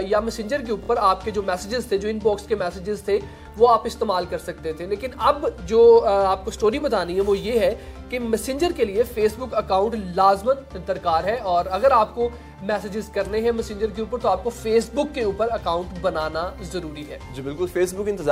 या मैसेंजर के ऊपर आपके जो मैसेजेस थे जो इनबॉक्स के मैसेजेस थे वो आप इस्तेमाल कर सकते थे लेकिन अब जो आपको स्टोरी बतानी है वो ये है कि मैसेंजर के लिए फेसबुक अकाउंट लाजमत दरकार है और अगर आपको मैसेजेस करने हैं मैसेंजर के ऊपर तो आपको फेसबुक के ऊपर अकाउंट बनाना ज़रूरी है जी बिल्कुल फेसबुक